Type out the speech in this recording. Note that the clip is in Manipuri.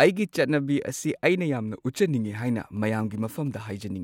ꯑꯩꯒꯤ ꯆꯠꯅꯕꯤ ꯑꯁꯤ ꯑꯩꯅ ꯌꯥꯝꯅ ꯎꯠꯆꯅꯤꯡꯉꯤ ꯍꯥꯏꯅ ꯃꯌꯥꯝꯒꯤ ꯃꯐꯝꯗ ꯍꯥꯏꯖꯅꯤꯡꯉꯤ꯫